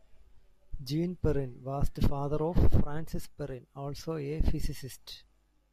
Jean Perrin was the father of Francis Perrin, also a physicist.